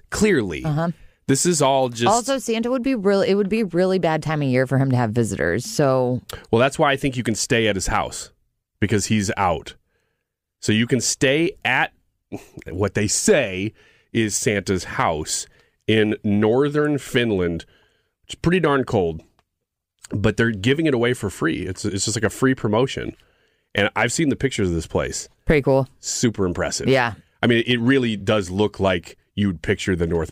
clearly. Uh-huh. This is all just Also Santa would be really it would be really bad time of year for him to have visitors. So Well, that's why I think you can stay at his house because he's out. So you can stay at what they say is Santa's house in northern Finland. It's pretty darn cold, but they're giving it away for free. It's it's just like a free promotion. And I've seen the pictures of this place. Pretty cool. Super impressive. Yeah. I mean, it really does look like you'd picture the North